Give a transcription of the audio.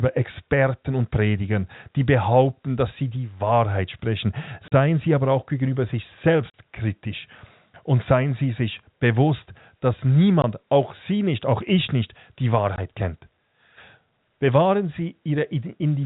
Experten und Predigern, die behaupten, dass sie die Wahrheit sprechen. Seien Sie aber auch gegenüber sich selbst kritisch. Und seien Sie sich bewusst, dass niemand, auch Sie nicht, auch ich nicht, die Wahrheit kennt. Bewahren Sie Ihre individuelle